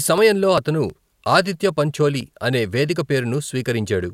సమయంలో అతను ఆదిత్య పంచోలి అనే వేదిక పేరును స్వీకరించాడు.